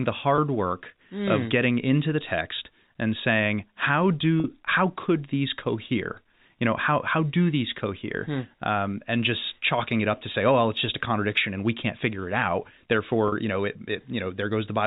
the hard work mm. of hmm. getting into the text and saying, how do how could these cohere? You know, how, how do these cohere? Hmm. Um, and just chalking it up to say, oh, well, it's just a contradiction and we can't figure it out. Therefore, you know, it, it you know, there goes the Bible